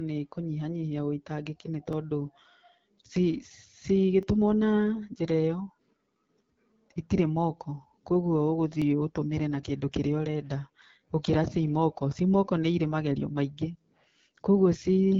nĩ ikũnyihanyihia ũitangĩki nĩ tondũ cigĩtũmwo na njĩra ĩyo itirĩ moko koguo ũgũthiĩ ũtũmĩre na kĩndũ kĩrĩa ũrenda gũkĩra ciĩ moko. Ciĩ moko nĩ cirĩ magerio maingĩ, koguo ci